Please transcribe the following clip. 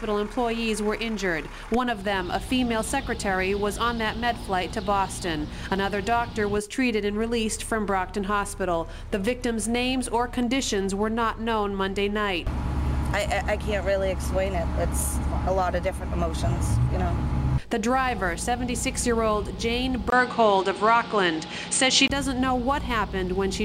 employees were injured. One of them, a female secretary, was on that med flight to Boston. Another doctor was treated and released from Brockton Hospital. The victims' names or conditions were not known Monday night. I, I can't really explain it. It's a lot of different emotions, you know. The driver, 76 year old Jane Berghold of Rockland, says she doesn't know what happened when she